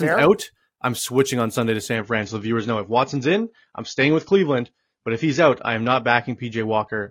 Fair. out, I'm switching on Sunday to San Fran. So the viewers know if Watson's in, I'm staying with Cleveland. But if he's out, I am not backing PJ Walker